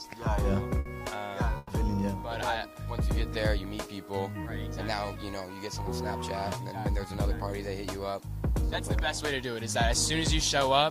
Yeah, yeah. Um, yeah, feeling, yeah. But I, once you get there, you meet people, right, exactly. and now you know you get someone Snapchat, and then, then there's another party they hit you up. That's the best way to do it is that as soon as you show up,